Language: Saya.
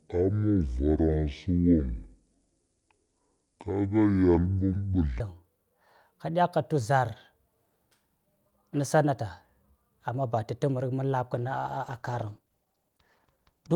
man varaŋsa wopm, ka ga yasl man ɓazlaŋ, ka dya ka tu zar, ci na talaka amma ba ciyi ta mar man lapkən: a a: kar vaŋ, don cafi ngarwasaŋ